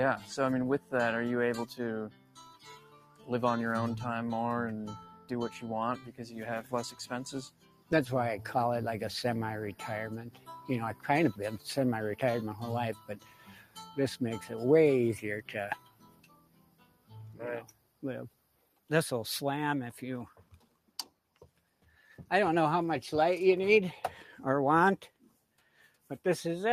Yeah, so I mean, with that, are you able to live on your own time more and do what you want because you have less expenses. That's why I call it like a semi-retirement. You know, I've kind of been semi-retired my whole life, but this makes it way easier to right. know, live. This will slam if you, I don't know how much light you need or want, but this is